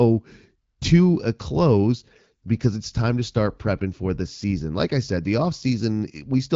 to a close because it's time to start prepping for the season. Like I said, the off season we still